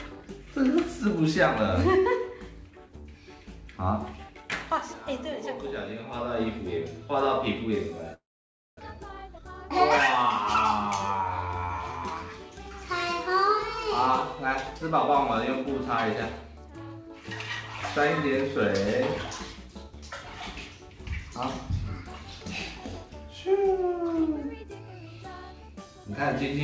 真是吃不下了。啊？不小心画到衣服也，画到皮肤也没关是。哇！好，来，吃饱饱，我们用布擦一下，沾一点水。好。你看，轻轻